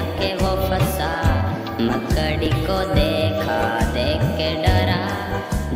जाके वो फंसा मकड़ी को देखा देख के डरा